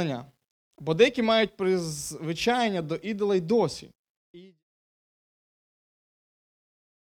знання, бо деякі мають призвичаєння до ідола й досі, і їдять як ідольську жертву, і їхнє